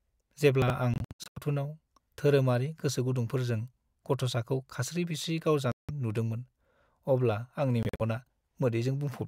जेब्ला आं सावथुनाव धोरोमारि गोसोगुदुंफोरजों गथ'साखौ खास्रि-बिस्रि गावजानाय नुदोंमोन अब्ला आंनि मेगना मोदैजों बुंफबदोंमोन।